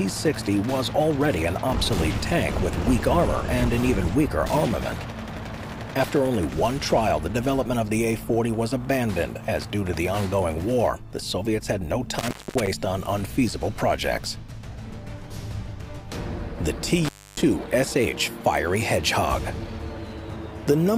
T-60 was already an obsolete tank with weak armor and an even weaker armament. After only one trial, the development of the A-40 was abandoned, as due to the ongoing war, the Soviets had no time waste on unfeasible projects. The Tu-2SH Fiery Hedgehog The number